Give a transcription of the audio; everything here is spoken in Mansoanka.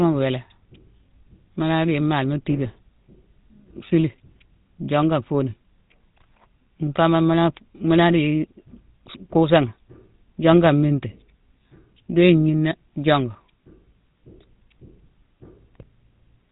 wélé, mula déye malma thiibé, sili, jonga afonuma. Nfomane mula-fu-déyi kusaghi, jonga aminti, dhéyi ngnina jongu.ni